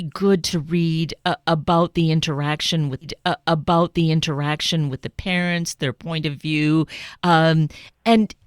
good to read uh, about the interaction with the parents, their point of view, um, and